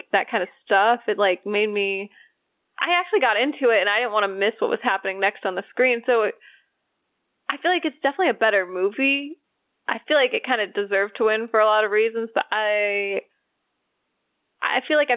that kind of stuff, it like made me I actually got into it and I didn't want to miss what was happening next on the screen. So it, I feel like it's definitely a better movie. I feel like it kind of deserved to win for a lot of reasons, but I I feel like I've